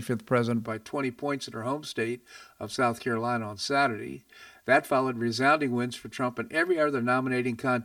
president by 20 points in her home state of South Carolina on Saturday. That followed resounding wins for Trump in every other nominating contest